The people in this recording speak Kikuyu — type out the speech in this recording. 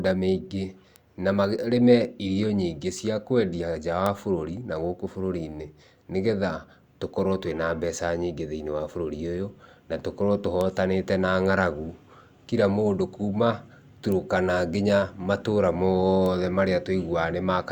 mĩingĩ na marĩme irio nyĩngĩ cia kũendia nja wa bũrũri, na gũkũ bũrũri-inĩ, nĩgetha tũkorwo twĩna mbeca nyĩngĩ thiĩniĩ wa bũrũri ũyũ na tũkorwo tũhotanite na ng'aragu, kila mũndũ kuma Turũkana ngĩnya matũra moothe marĩa tũiguaga